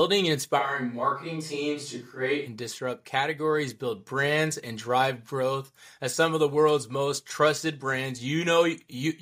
building and inspiring marketing teams to create and disrupt categories, build brands, and drive growth. As some of the world's most trusted brands, you know you you